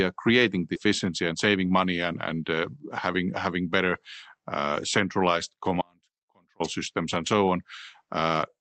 are creating this efficiency and saving money and, and uh, having, having better uh, centralized command systems and so on, uh,